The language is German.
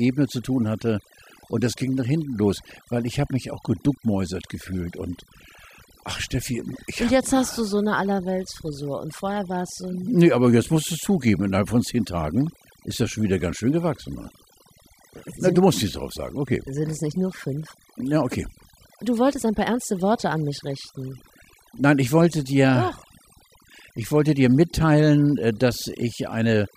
Ebene zu tun hatte. Und das ging nach hinten los, weil ich habe mich auch geduckmäusert gefühlt und Ach, Steffi, ich Und jetzt hast du so eine Allerweltsfrisur und vorher war es so ein. Nee, aber jetzt musst du es zugeben, innerhalb von zehn Tagen ist das schon wieder ganz schön gewachsen. Ne? Na, du musst dies drauf sagen, okay. Sind es nicht nur fünf? Ja, okay. Du wolltest ein paar ernste Worte an mich richten. Nein, ich wollte dir. Doch. Ich wollte dir mitteilen, äh, dass ich eine